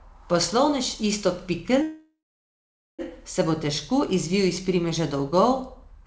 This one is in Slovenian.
Poslovnež Iztok Pikl se bo težko izvil iz primeža dolgov,